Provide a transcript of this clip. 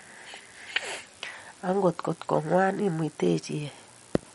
Angot ko ngwan imutechi eeh